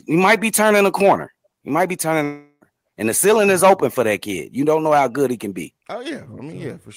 he might be turning a corner. He might be turning And the ceiling is open for that kid. You don't know how good he can be. Oh yeah, I mean yeah, for